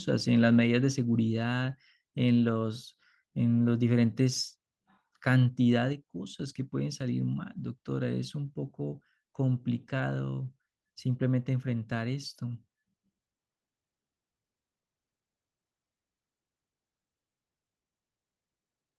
en las medidas de seguridad, en los, en los diferentes cantidad de cosas que pueden salir mal, doctora. Es un poco complicado simplemente enfrentar esto.